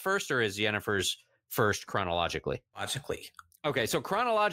first or is Yennefer's first chronologically? chronologically. Okay, so chronologically